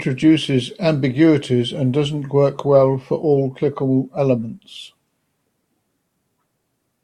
introduces ambiguities and doesn't work well for all clickable elements.